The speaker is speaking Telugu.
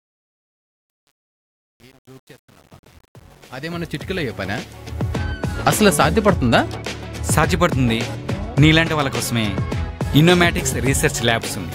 నానైటీ నుంచి ఐటీకి మారిపో ఏం జోక్ చేస్తున్నావా అదేమన్నా చిటికలో పనా అసలు సాధ్యపడుతుందా సాధ్యపడుతుంది నీలాంటి వాళ్ళ కోసమే ఇన్నోమాటిక్స్ రీసెర్చ్ ల్యాబ్స్ ఉంది